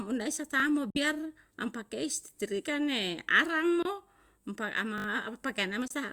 moyangundasi tamo biar am pake istrikane arang mo um ana ana sa